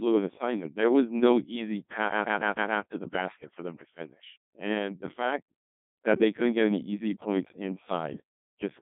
blew an assignment, there was no easy path to the basket for them to finish. And the fact that they couldn't get any easy points inside just